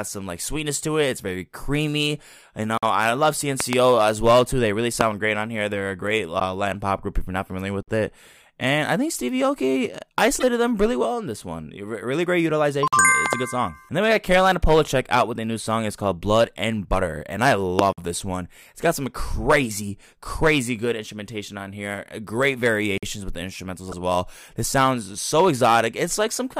some like sweetness to it. It's very creamy. You know, I love CNCO as well too. They really sound great on here. They're a great uh, Latin pop group if you're not familiar with it. And I think Stevie Aoki isolated them really well in this one. R really great utilization. It's a good song. And then we got Caroline Polachek out with a new song. It's called Blood and Butter. And I love this one. It's got some crazy, crazy good instrumentation on here. Uh, great variations with the instrumentals as well. This sounds so exotic. It's like some kind